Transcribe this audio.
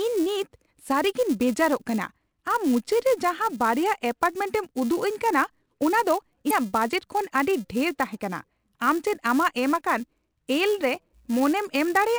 ᱤᱧ ᱱᱤᱛ ᱥᱟᱹᱨᱤᱜᱤᱧ ᱵᱮᱡᱟᱨᱚᱜ ᱠᱟᱱᱟ ᱾ᱟᱢ ᱢᱩᱪᱟᱹᱫ ᱨᱮ ᱡᱟᱦᱟᱸ ᱵᱟᱨᱭᱟ ᱮᱹᱯᱟᱨᱴᱢᱮᱱᱴ ᱮᱢ ᱩᱫᱩᱜ ᱟᱹᱧ ᱠᱟᱱᱟ ᱚᱱᱟ ᱫᱚ ᱤᱧᱟᱹᱜ ᱵᱟᱡᱮᱴ ᱠᱷᱚᱱ ᱟᱹᱰᱤ ᱰᱷᱮᱨ ᱛᱟᱦᱮᱸ ᱠᱟᱱᱟ ᱾ᱟᱢ ᱪᱮᱫ ᱟᱢᱟᱜ ᱮᱢ ᱟᱠᱟᱱ ᱮᱞ ᱨᱮ ᱢᱚᱱᱮᱢ ᱮᱢ ᱫᱟᱲᱮᱭᱟᱜᱼᱟ